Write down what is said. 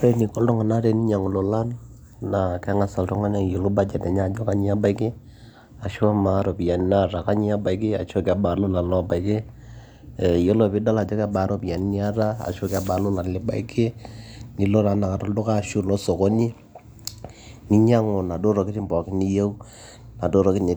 ore eniko iltung'anak teninyiang'u ilolan naa keng'as oltung'ani ayiolou budget enye ajo kanyio ebaiki ashu amaa iropiyiani naata kanyio ebaiki ashu kebaa ilolan loobaiki eh, yiolo piidol ajo kebaa iropiyiani niata ashu kebaa ilolan libaiki nilo taa inakata olduka ashu ilo osokoni ninyiang'u inaduo tokitin pookin niyieu naduo tokitin